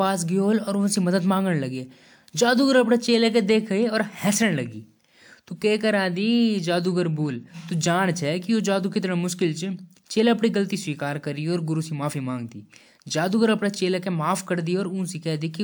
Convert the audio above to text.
त मतलब मना ह्वै। यो बार-बार पूछण स मुन परेशान लगदु। मैंने त सोच दी कि तुम समझदार हो। पर तुम्हें जिद्द करनी ही छै। मने ना करणा होलु, यो आखिरी बात हुइ। अगली बार बात स सीधे टाळि दी जालु।